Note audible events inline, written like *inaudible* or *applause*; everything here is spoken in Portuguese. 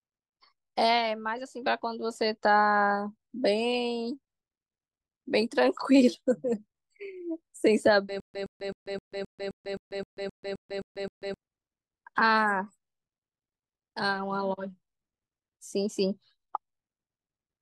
é mais assim pra quando você tá bem, bem tranquilo, *laughs* sem saber Ah, ah, uma loja. Sim, sim.